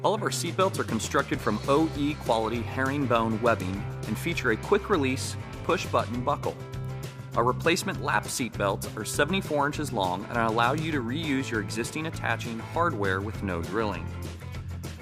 All of our seatbelts are constructed from OE quality herringbone webbing and feature a quick release, push button buckle. Our replacement lap seatbelts are 74 inches long and allow you to reuse your existing attaching hardware with no drilling.